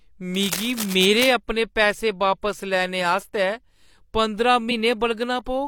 मिगी मेरे अपने पैसे बापस लैने आस्तै पंदरां म्हीने बलगना पौग।